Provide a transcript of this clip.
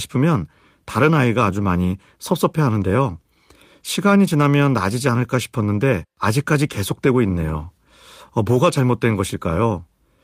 싶으면 다른 아이가 아주 많이 섭섭해 하는데요. 시간이 지나면 나아지지 않을까 싶었는데 아직까지 계속되고 있네요. 어, 뭐가 잘못된 것일까요?